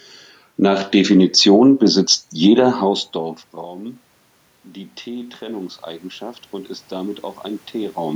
Nach Definition besitzt jeder Hausdorff-Raum die T-Trennungseigenschaft und ist damit auch ein T-Raum.